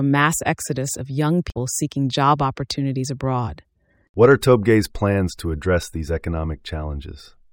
mass exodus of young people seeking job opportunities abroad. What are Tobgay's plans to address these economic challenges?